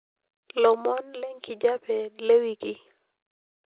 lomon le nkijape le wiki